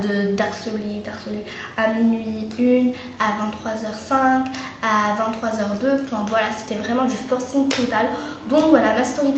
de d'harceler, d'harceler à minuit 1, à 23h05, à 23h02. Enfin voilà, c'était vraiment du forcing total. Donc voilà, ma story